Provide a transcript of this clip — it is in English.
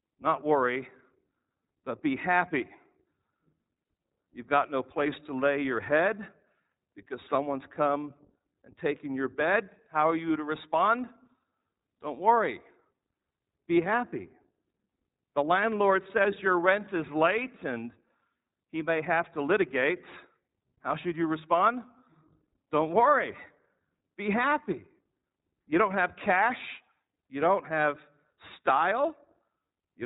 not worry, but be happy. You've got no place to lay your head because someone's come and taken your bed, how are you to respond? Don't worry, be happy. The landlord says your rent is late and he may have to litigate. How should you respond? Don't worry, be happy. You don't have cash, you don't have style, you